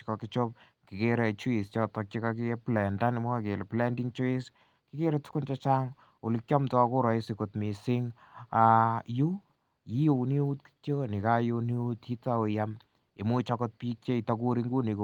chekakichob kikere juice choton Cheka ki blended ake mwa kele blending juice kikere tugun chechang olekiamdaa missing ah yu kiune eut kityo yekaitar iuni eut iyam . Imuch akot ibure inguni